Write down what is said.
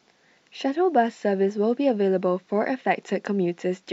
shuttle bus service will be available for affected commuters during